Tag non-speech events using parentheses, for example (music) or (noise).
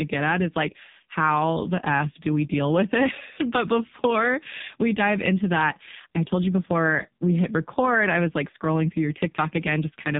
to get at is like how the f do we deal with it (laughs) but before we dive into that I told you before we hit record I was like scrolling through your TikTok again just kind of